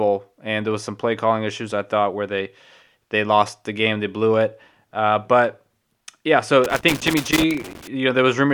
Bowl, and there was some play calling issues I thought where they they lost the game, they blew it. Uh, but yeah, so I think Jimmy G, you know, there was rumors